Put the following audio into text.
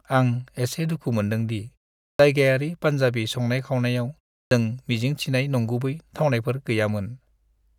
आं एसे दुखु मोनदों दि जायगायारि पान्जाबि संनाय-खावनायाव जों मिजिं थिनाय नंगुबै थावनायफोर गैयामोन।